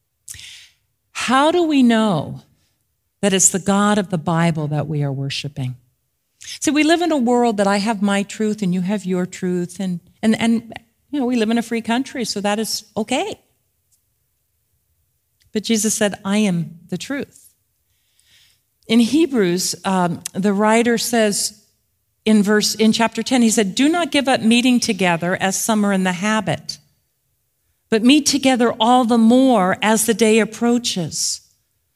How do we know that it's the God of the Bible that we are worshiping? So we live in a world that I have my truth and you have your truth, and, and, and you know, we live in a free country, so that is okay. But Jesus said, I am the truth. In Hebrews, um, the writer says in verse in chapter 10, he said, Do not give up meeting together as some are in the habit, but meet together all the more as the day approaches.